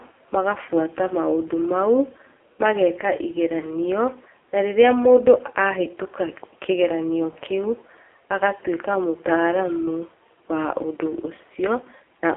magabuata maũndũ mau. Mageka igeranio, na rĩrĩa mũndũ ahĩtũka kĩgeranio kĩu agatuĩka mũtaaramu wa ũndũ ũcio, na